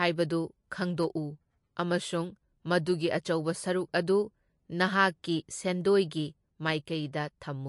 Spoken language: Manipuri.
ꯍꯥꯏꯕꯗꯨ ꯈꯪꯗꯣꯛꯎ ꯑꯃꯁꯨꯡ ꯃꯗꯨꯒꯤ ꯑꯆꯧꯕ ꯁꯔꯨꯛ ꯑꯗꯨ ꯅꯍꯥꯛꯀꯤ ꯁꯦꯟꯗꯣꯏꯒꯤ ꯃꯥꯏꯀꯩꯗ ꯊꯝꯃꯨ꯫